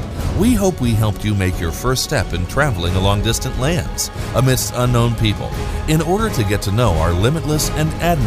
We hope we helped you make your first step in traveling along distant lands, amidst unknown people, in order to get to know our limitless and